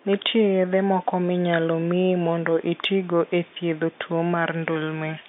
Nitie yedhe moko minyalo miyi mondo itigo e thiedho tuwo mar ndulme.